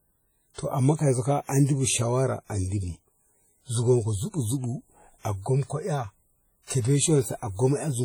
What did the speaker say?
to amma kai so ka andi bu shawara andi ni zuganga ko zubu zubu a gomko eh kebe shan sa a gom